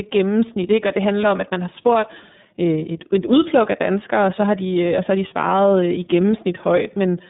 er gennemsnit, ikke? og det handler om, at man har spurgt øh, et, et udpluk af danskere, og så har de, øh, og så har de svaret øh, i gennemsnit højt, men